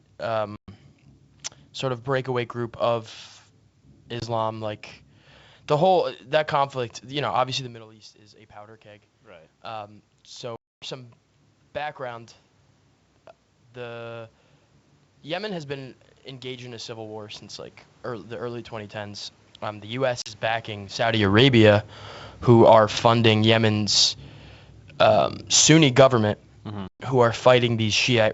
um, sort of breakaway group of Islam, like the whole that conflict. You know, obviously the Middle East is a powder keg. Right. Um, so some background, the Yemen has been engaged in a civil war since like early, the early 2010s. Um, the U.S. backing Saudi Arabia, who are funding Yemen's um, Sunni government, mm-hmm. who are fighting these Shiite